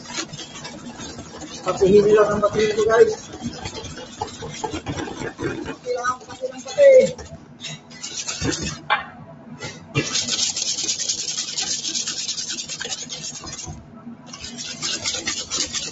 pasihin nila ang baterya ko guys